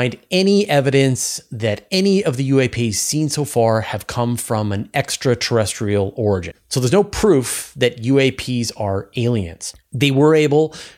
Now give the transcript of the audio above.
any evidence that any of the UAPs seen so far have come from an extraterrestrial origin. So there's no proof that UAPs are aliens. They were able